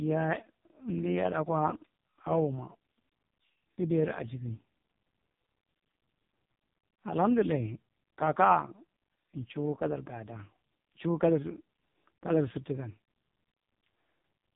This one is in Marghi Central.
Yeh umdi yada azigin alahaɗillai kaka aa chuhu kagar laaɗa chuhu kadar sip chuhu kadaar sitɗ-tikkan